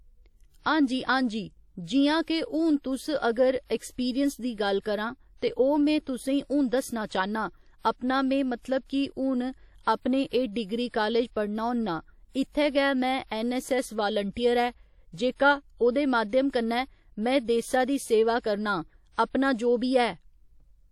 हांजी हांजी जि'यां के हून तु'स अगर एक्सपीरियंस दी गल्ल करां ते ओह् में तुसें ई हून दस्सना चाह्न्नां अपना में मतलब कि हून अपने एह् डिग्री कालेज पढ़ना होन्नां इत्थै गै में ऐन्नऐस्सऐस्स वालंटियर ऐ जेह्का ओह्दे माध्यम कन्नै में देसै दी सेवा करना आं अपना जो बी है।